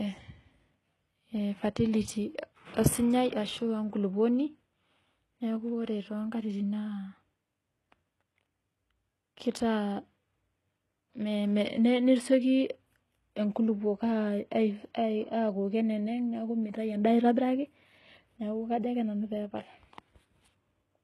fertility enkulupuoni, nesioki nkulupuok aneneng'u neeku meitayu endaa aaitobiraki, neeku kajo ake nanu pee epal.